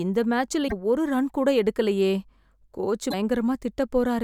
இந்த மேட்சுலயும் நான் ஒரு ரன் கூட எடுக்கலையே! கோச் பயங்கரமாத் திட்டப் போறாரு.